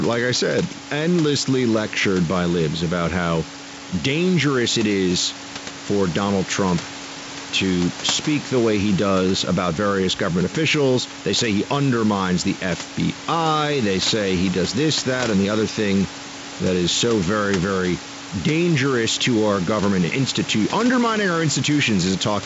like I said endlessly lectured by libs about how dangerous it is for Donald Trump to speak the way he does about various government officials. They say he undermines the FBI. They say he does this, that, and the other thing that is so very, very dangerous to our government institute. Undermining our institutions is a talking